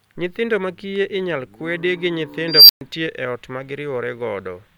Nyithindo ma kiye inyal kwedi gi nyithindo mantie e ot ma giriwore godo.